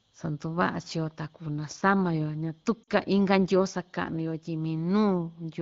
sanduvaꞌa chii‑yo ta kuu nasama‑yo ñatuka inka ndyoo sakaꞌnu‑yo tyi minuu ndyoo